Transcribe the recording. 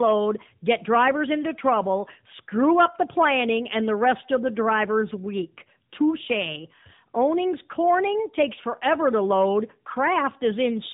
unload, get drivers into trouble, screw up the planning, and the rest of the driver's week. Touche. Owens Corning takes forever to load. Kraft is